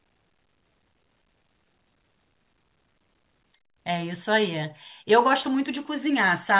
É isso aí. Eu gosto muito de cozinhar,